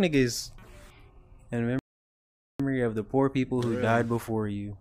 niggas in memory of the poor people who really? died before you.